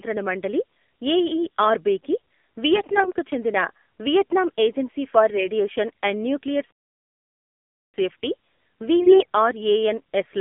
మండలి AERB కి, వియత్నాంకు చెందిన Vietnam agency for radiation and nuclear safety VARANS